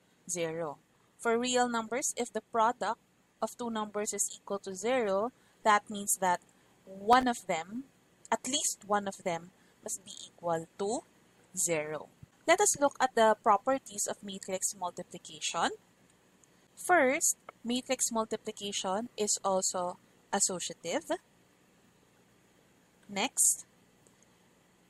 0. For real numbers, if the product of two numbers is equal to 0, that means that one of them, at least one of them, must be equal to 0. Let us look at the properties of matrix multiplication. First, matrix multiplication is also associative. Next,